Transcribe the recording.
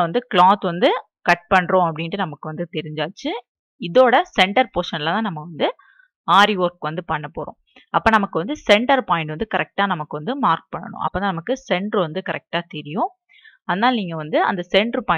வந்து கிளாத் வந்து கட் பண்ணுறோம் அப்படின்ட்டு நமக்கு வந்து தெரிஞ்சாச்சு இதோட சென்டர் போர்ஷனில் தான் நம்ம வந்து ஆரி ஒர்க் வந்து பண்ண போகிறோம் அப்போ நமக்கு வந்து சென்டர் பாயிண்ட் வந்து கரெக்டாக நமக்கு வந்து மார்க் பண்ணணும் அப்போ தான் நமக்கு சென்ட்ரு வந்து கரெக்டாக தெரியும் அதனால் நீங்கள் வந்து அந்த சென்ட்ரு